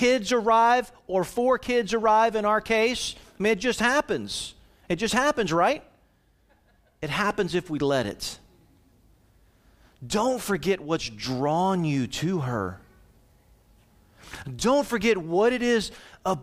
kids arrive, or four kids arrive in our case. I mean, it just happens. It just happens, right? It happens if we let it. Don't forget what's drawn you to her. Don't forget what it is